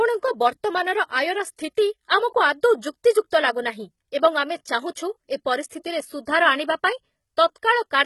ଆପଣଙ୍କ ବର୍ତ୍ତମାନର ଆୟର ସ୍ଥିତି ଆମକୁ ଆଦୌ ଯୁକ୍ତିଯୁକ୍ତ ଲାଗୁନାହିଁ ଏବଂ ଆମେ ଚାହୁଁଛୁ ଏ ପରିସ୍ଥିତିରେ ସୁଧାର ଆଣିବା ପାଇଁ ତତ୍କାଳ